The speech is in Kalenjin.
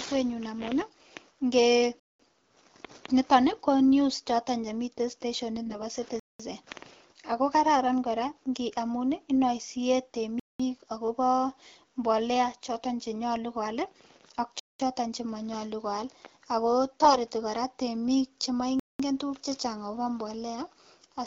kokwenyun amun ii, nitoni ko news choton chemitei stationit nebo Citizen, ako kararan kora amun inoesie temik akobo mbolea choton che nyalu koal ii ak choton che manyalu koal, ako toreti kora temik chemaingen tukuk che chang akobo mbolea